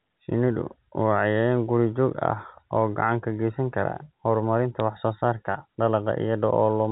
Shinnidu waa cayayaan guri-joog ah oo gacan ka geysan kara horumarinta wax-soo-saarka dalagga iyada oo loo